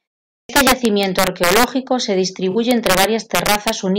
Este yacimiento arqueológico se distribuye entre varias terrazas